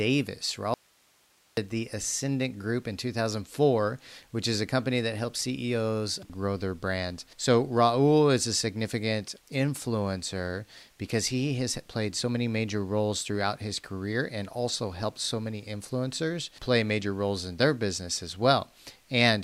Davis. Raoul the Ascendant Group in 2004, which is a company that helps CEOs grow their brands. So, Raoul is a significant influencer because he has played so many major roles throughout his career and also helped so many influencers play major roles in their business as well and